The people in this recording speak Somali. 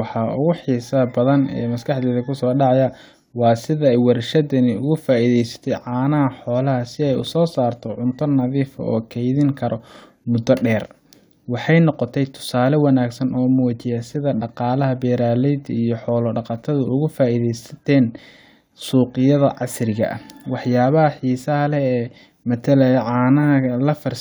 waxa ugu xiisaha badan ee maskaxdayda ku soo dhaca waa sida ay warshadani uga faa’iidaysatay caanaha xoolaha si ay u soo saarto cunto nadiif ah oo la keydin karo muddo dheer. Waxay noqotay tusaale wanaagsan oo muujinaya sida dhaqaalaha beeraleyda iyo xoolo dhaqato uga faa’iideysan karaan suuqyada casriga ah. Waxyaabaha xiisaha leh waxaa ka mid ah tayada caanaha la